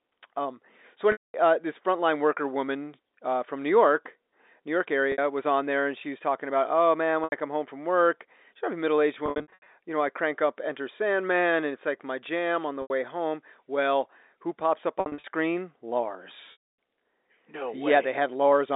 um. So uh, this frontline worker woman uh, from New York, New York area, was on there, and she was talking about, oh man, when I come home from work, she's a middle aged woman. You know, I crank up Enter Sandman, and it's like my jam on the way home. Well, who pops up on the screen? Lars. No way. Yeah, they had Lars